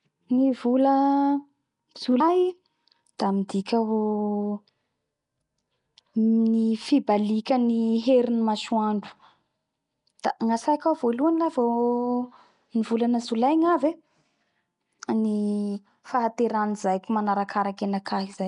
Ny vola Jolay da midika ho fibalikany hery ny masoandro da gnatsaiko ao voalohany la vo ny volana jolay gnavy e da ny fahaterany zaiko manarakaraky anakahy zay